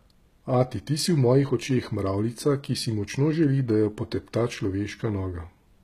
Ati, ti si v mojih očeh mravljica, ki si močno želi, da jo potepta človeška noga.